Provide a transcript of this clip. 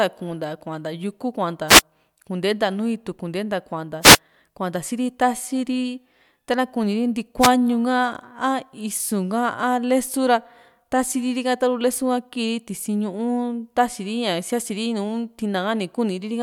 kuu nta kaunta yuku kuanta kuntenta nùù itu kuntenta kuanta kuanta si´ri taasi ri tana kuuni ri ntikuañu ha a isu ha a lesu ra tasiriri ka ta´ru lesu ha kii tisi´n ñuu ntasiri ña siasiri nùù tina ka ni kuu ni´riri